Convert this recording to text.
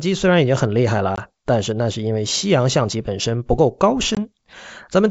机虽然已经很厉害了，但是那是因为西洋象棋本身不够高深，咱们